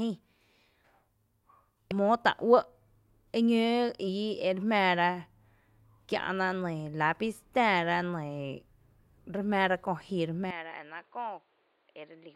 jïï jmóo tá’ uɇ’ i ere jmⱥⱥ ra kiä’ na lapiz, tⱥⱥ ra nɇɇ re jmⱥⱥ ra köö ji rejmⱥⱥ ra enáa’ köö ere lí